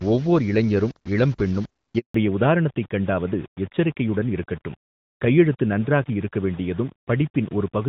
ஒவ்வொர் இளைஞரும் இளம்பெண்ணும் என்னுடைய உதாரணத்தைக் கண்டாவது எச்சரிக்கையுடன் இருக்கட்டும் கையெழுத்து நன்றாக இருக்க வேண்டியதும் படிப்பின் ஒரு பகுதி